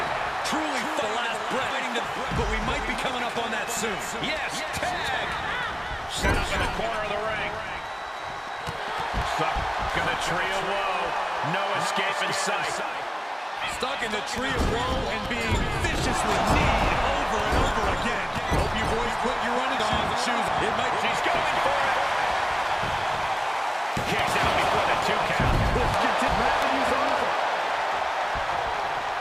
ahead. Truly fighting to the last breath, but we might be coming up on that soon. Yes, tag! Set up in the corner of the ring. Stuck in the tree of woe. No escape in sight. Stuck in the tree of woe and being viciously kneed over and over again. Hope you boys put your running shoes on. It might... She's going for it. Kicks